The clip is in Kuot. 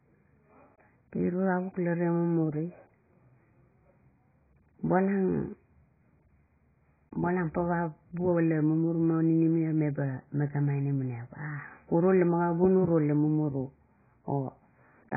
Pa uro tavuk la tale mumuri bualang, bualang pavap buo la mumurum maun inamaniap, meba megama inamaniap, uro la